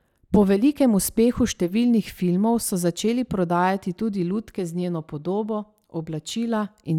Po velikem uspehu številnih filmov so začeli prodajati tudi lutke z njeno podobo, oblačila in